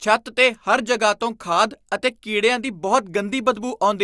ਛੱਤ 'ਤੇ ਹਰ ਜਗ੍ਹਾ ਤੋਂ ਖਾਦ ਅਤੇ ਕੀੜਿਆਂ ਦੀ ਬਹੁਤ ਗੰਦੀ ਬਦਬੂ ਆਉਂਦੀ